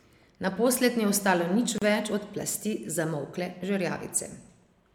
Naposled ni ostalo nič več od plasti zamolkle žerjavice.